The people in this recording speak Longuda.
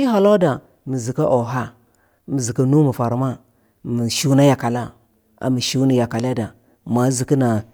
halauda mii zikke ooha mii zikke numfarma mii shunne akale, a mii shunne yakale da ma zikkinnah